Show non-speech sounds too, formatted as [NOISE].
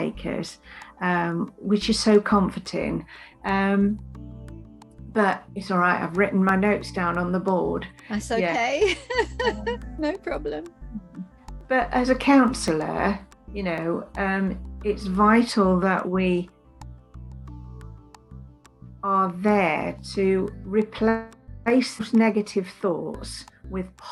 us, um, which is so comforting. Um, but it's all right. I've written my notes down on the board. That's okay. Yeah. [LAUGHS] [LAUGHS] no problem. But as a counsellor, you know, um, it's vital that we are there to replace negative thoughts with